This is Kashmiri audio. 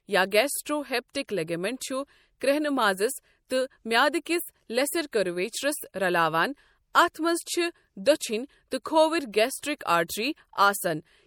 یا گیسٹروہِپیٹِک لِگامینٹ چھُ کرٛیٚہنہٕ مازَس تہٕ میٚادٕ کِس لؠسَر کٔرویچَرس رَلاوَن اَتھ مَنٛز چھِ دۄچھِنؠ تہٕ کھووُر گیسٹرِک آرٹری آسَن